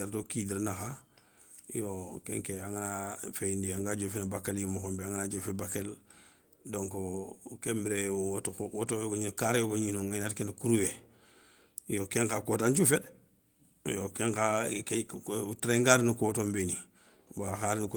yérédo kidira nakha yo, kenké angana féyindi anga dioféné bakél mokho nbé angana diofé bakél, donko kenbiré woto yogo gni kari yogo gni no wonati kenda courier. yo ken kha kotanthiou fé dé, yo kenkha train nga rini koto nbéni bon a kha rini